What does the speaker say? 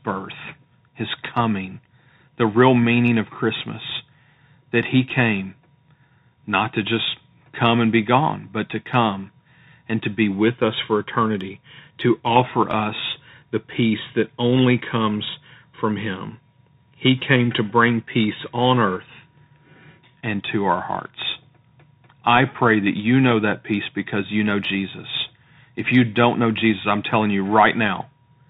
birth, His coming, the real meaning of Christmas, that He came not to just come and be gone, but to come and to be with us for eternity, to offer us the peace that only comes from Him. He came to bring peace on earth and to our hearts. I pray that you know that peace because you know Jesus. If you don't know Jesus, I'm telling you right now,